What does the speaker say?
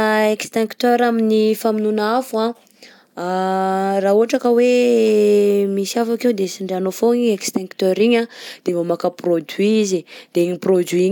extincteur amin'ny famonoana afo a raha ohatra ka hoe misy afo akeo de tsindrianao fogna i extincteur igny de mamoaka produit izy de igny produit